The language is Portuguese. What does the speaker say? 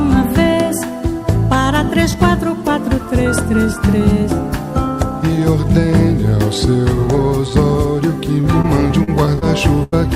E ordene ao seu osório que me mande um guarda-chuva aqui